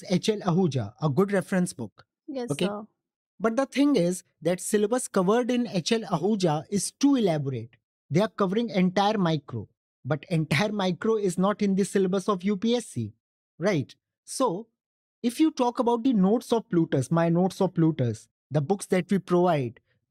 H.L. Ahuja, a good reference book. Yes, okay? Sir. But the thing is that syllabus covered in H.L. Ahuja is too elaborate. They are covering entire micro, but entire micro is not in the syllabus of UPSC, right? So if you talk about the notes of Plutus, my notes of Plutus, the books that we provide,